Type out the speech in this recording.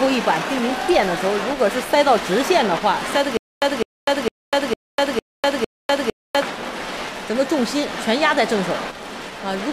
后一板丁宁变的时候，如果是塞到直线的话，塞的给整个重心全压在正手啊。如